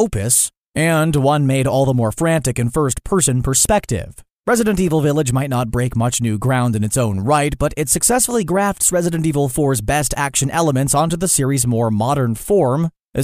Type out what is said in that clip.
opus, and one made all the more frantic in first person perspective. Resident Evil Village might not break much new ground in its own right, but it successfully grafts Resident Evil 4's best action elements onto the series' more modern form,